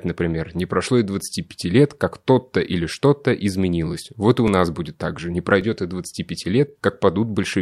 например, не прошло и 25 лет, как тот-то или что-то изменилось. Вот и у нас будет так же. Не пройдет и 25 лет, как падут